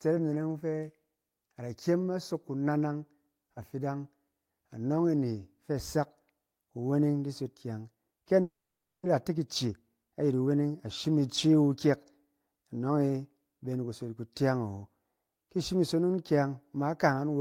da anet yɔng fɛ ada kem a sok kunanang afidang anɔnge ne fɛ sak kuweneng di sot kyaang. kɛ anet iratek ice ayit iweneng ashim ice wa kyɛk anong e be ni kusot kutyang awo ki ishim isot yin kyaang ma ka nghaan